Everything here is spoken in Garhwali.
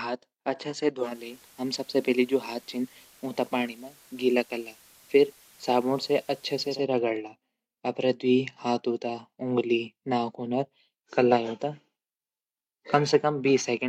हाथ अछा से धोणू ले हम सबसे पैली अपड जू हाथ छन ऊंथै सबसे पैली पाणी मा गिला कला। फिर साबुन से अच्छा से रगडला। अपड दिवई हाथो से उंगली नाखून कलाईयों तै कम से कम बीस सेकेंड